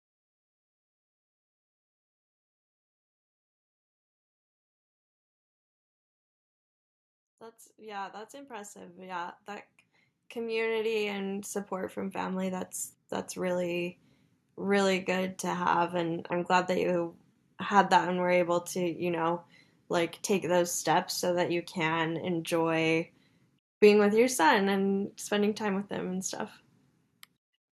That's yeah, that's impressive. Yeah, that c- community and support from family, that's that's really really good to have and I'm glad that you had that and were able to, you know, like take those steps so that you can enjoy being with your son and spending time with him and stuff.